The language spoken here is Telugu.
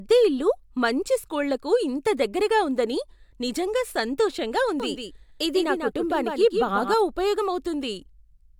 అద్దె ఇల్లు మంచి స్కూళ్ళకు ఇంత దగ్గరగా ఉందని నిజంగా సంతోషంగా ఉంది. ఇది నా కుటుంబానికి బాగా ఉపయోగం అవుతుంది.